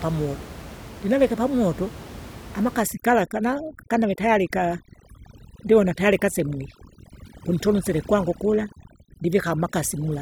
pamoto. Ndinavike pamot, amakasi gala gana- ganave tayari ka- ndiwona tayari kasemwike, pununtusile kula, ndivika amakasi mula